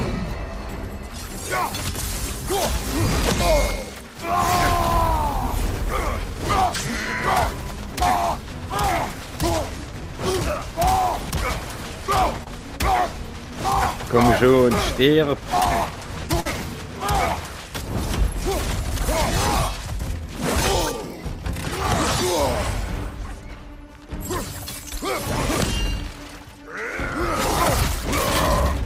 Go! Komm schon, stirb.